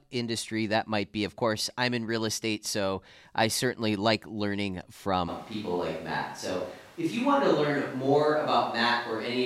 industry that might be. Of course, I'm in real estate, so I certainly like learning from people like Mat. So if you wanted to learn more about Mat or any